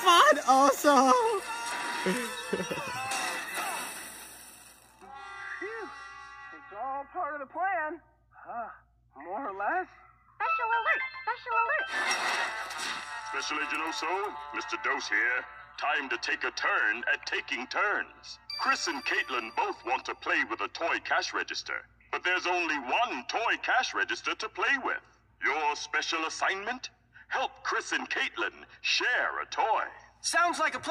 fun also! It's all part of the plan. Huh. More or less. Special alert! Special alert! Special Agent Oso, Mr. Dos here. Time to take a turn at taking turns. Chris and Caitlin both want to play with a toy cash register. But there's only one toy cash register to play with. Your special assignment? Help Chris and Caitlin share a toy. Sounds like a